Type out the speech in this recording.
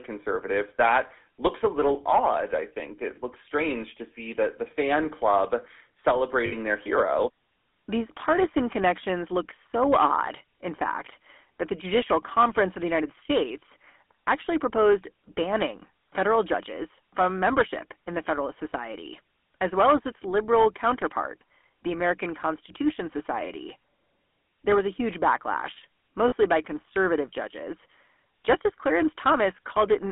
conservative, that looks a little odd, I think. It looks strange to see that the fan club celebrating their hero. These partisan connections look so odd, in fact, that the Judicial Conference of the United States actually proposed banning federal judges from membership in the Federalist Society, as well as its liberal counterpart, the American Constitution Society. There was a huge backlash, mostly by conservative judges. Justice Clarence Thomas called it an